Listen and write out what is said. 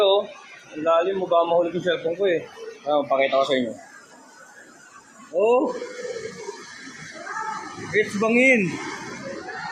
oh. Ang lalim mo oh. ba mahulog yung cellphone ko eh. Ano, pakita ko sa inyo. Oh! It's bangin!